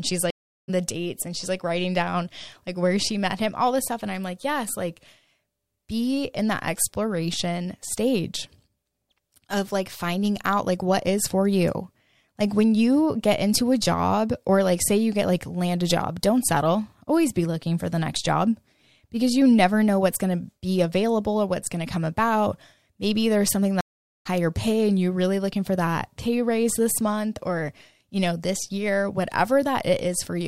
she's like the dates and she's like writing down like where she met him, all this stuff. And I'm like, yes, like be in that exploration stage of like finding out like what is for you like when you get into a job or like say you get like land a job, don't settle. Always be looking for the next job because you never know what's going to be available or what's going to come about. Maybe there's something that's higher pay and you're really looking for that pay raise this month or you know, this year, whatever that it is for you.